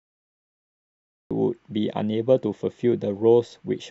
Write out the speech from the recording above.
after would be unable to fulfil the roles which